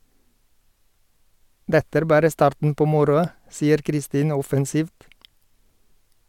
- Dette er bare starten på moroa, sier Kristine offensivt.